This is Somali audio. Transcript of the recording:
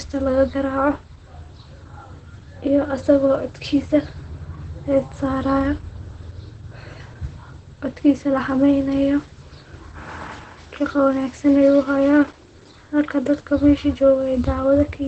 hesta laga qaraco iyo isago codkisa hesta sarayo, codkisa laxameynayo, shaqa wanagsan ayu haya halka dadka mesha jogo ee dawashayal